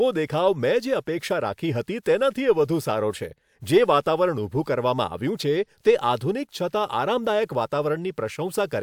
દેખાવ મેં જે અપેક્ષા રાખી હતી તેનાથીય વધુ સારો છે, જે વાતાવરણ ઊભું કરવામાં આવ્યું છે તે આધુનિક છતાં આરામદાયક વાતાવરણની પ્રશંસા